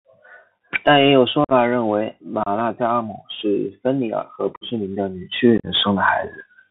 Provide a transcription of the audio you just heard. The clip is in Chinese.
但也有说法认为玛纳加尔姆是芬里尔和不知名的女巨人生的孩子。